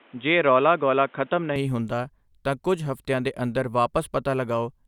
ਜੇ ਰੌਲਾ ਗੌਲਾ ਖਤਮ ਨਹੀਂ ਹੁੰਦਾ ਤਾਂ ਕੁਝ ਹਫ਼ਤਿਆਂ ਦੇ ਅੰਦਰ ਵਾਪਸ ਪਤਾ ਲਗਾਓ